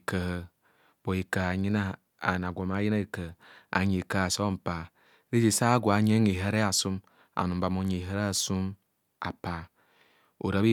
hekaha hekaha hanyina anyi hekaha aso mpa, roje sa agwo anyeng herare asum anum nmba bhonyi hehare abum apa. Ora bha